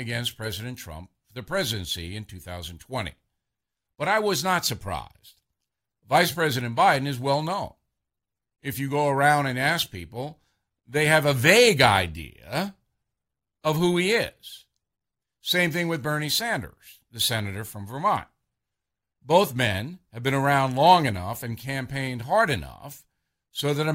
against President Trump for the presidency in 2020. But I was not surprised. Vice President Biden is well known. If you go around and ask people, they have a vague idea of who he is. Same thing with Bernie Sanders, the senator from Vermont. Both men have been around long enough and campaigned hard enough so that